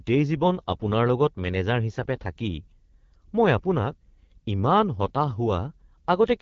গোটেই জীৱন আপোনাৰ লগত মেনেজাৰ হিচাপে থাকি, মই আপোনাক ইমান হতাশ হোৱা আগতে